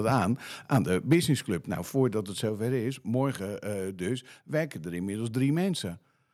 aan aan de businessclub. Nou, voordat het zover is, morgen eh, dus, werken er inmiddels drie mensen.